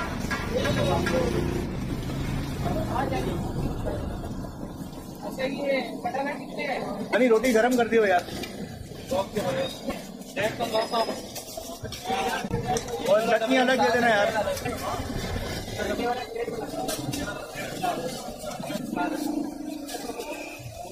जानी रोटी गर्म कर दियो यार और चटनी अलग दे देना यार